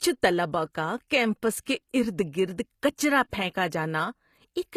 طلبہ کا کیمپس کے ارد گرد کچرا پھینکا جانا ایک